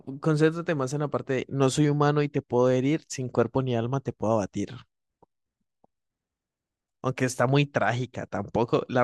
Concéntrate más en la parte de no soy humano y te puedo herir, sin cuerpo ni alma te puedo abatir. Aunque está muy trágica, tampoco. La